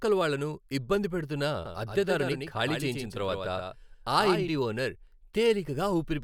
వాళ్ళను ఇబ్బంది పెడుతున్న అద్దెదారుని ఖాళీ చేయించిన తర్వాత ఆ ఇంటి ఓనర్ తేలికగా ఊపిరి